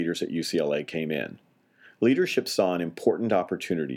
leaders at UCLA came in. Leadership saw an important opportunity